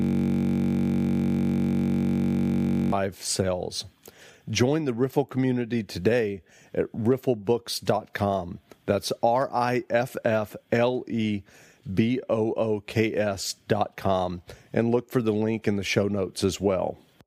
drive sales. Join the Riffle community today at rifflebooks.com. That's rifflebook dot com. And look for the link in the show notes as well.